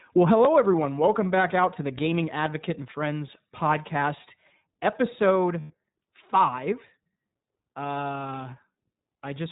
Well, hello, everyone. Welcome back out to the Gaming Advocate and Friends podcast, episode five. Uh, I just